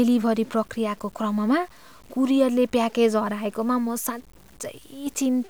delivery प्रक्रियाको क्रममा कुरियरले प्याकेज हराएकोमा म साँच्चै